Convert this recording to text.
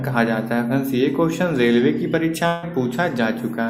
कहा जाता है फ्रेंड्स ये क्वेश्चन रेलवे की परीक्षा में पूछा जा चुका